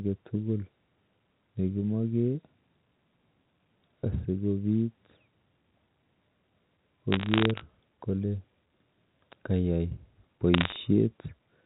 aketugul nekimoche asikopit koker kole kayai boishet